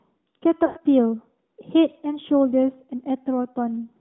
Cetaphil Head and Shoulders and Atherton